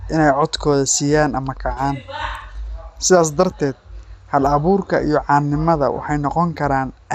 inay codkooda siiyaan ama kacaan. Sidaas darteed, hal-abuurka iyo caanimada waxay noqon karaan